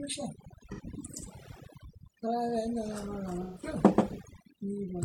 eunoto oompoosho neitobiri olchamba aapik irmong'i aashu olterekita